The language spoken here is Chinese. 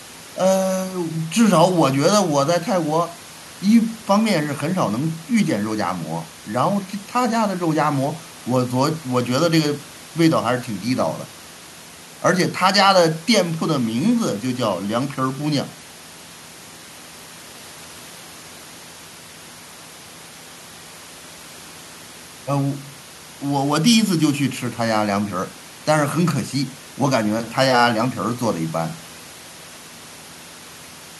呃，至少我觉得我在泰国，一方面是很少能遇见肉夹馍，然后这他家的肉夹馍，我昨我觉得这个味道还是挺地道的，而且他家的店铺的名字就叫凉皮儿姑娘。呃，我我我第一次就去吃他家凉皮儿，但是很可惜，我感觉他家凉皮儿做的一般，